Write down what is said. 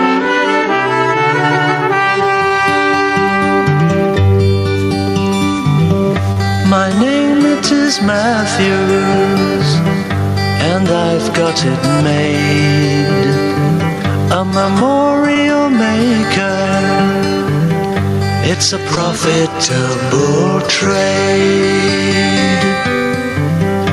My name it is Matthews, and I've got it made. A memorial maker, it's a profitable trade.